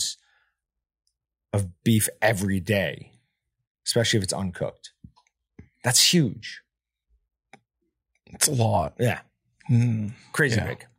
of beef every day, especially if it's uncooked. That's huge. It's a lot. Yeah. Mm, Crazy yeah. big.